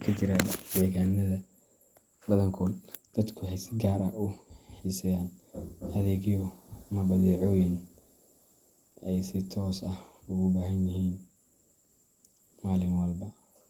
ka jira deegaanada badankood, dadku waxay si gaar ah u xiiseeyaan adeegyo ama badeecooyin ay si toos ah ugu baahanyihiin maalin walba,